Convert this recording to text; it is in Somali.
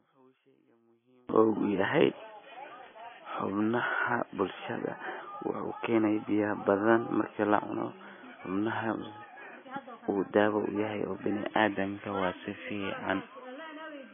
Maxuu sheeygan muhim ugu yahay xubnaha bulshada, waxuu geenahay beeya bathan marka na xubnaha oo dawo u yahay binaadamka wa sufican.